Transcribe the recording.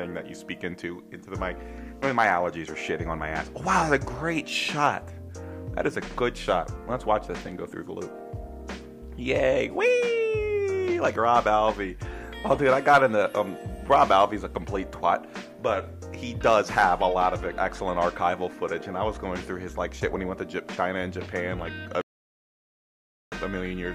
that you speak into into the mic. I mean, my allergies are shitting on my ass. Oh, wow, that's a great shot. That is a good shot. Let's watch this thing go through the loop. Yay! Whee! Like Rob Alvey. Oh, dude, I got in the um, Rob Alvey's a complete twat, but he does have a lot of excellent archival footage. And I was going through his like shit when he went to China and Japan like a, a million years